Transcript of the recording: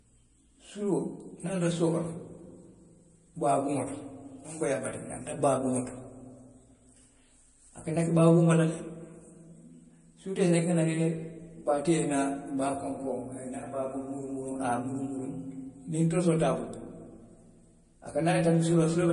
Suluo. niŋ a naata suo kono. baa buŋo to, niw konkoo ye a bataandi, a ka taa baa buŋo le to. A buka naki baa buŋo bala de. suutoo itelu ka naa, baa tio ye naa baa konkoŋ, a ye naa baa buŋo muruŋ muruŋ, a ye a muruŋ muruŋ, niŋ torisoo te a bulu. a ka naa a ye tanbi suluo la, suluo be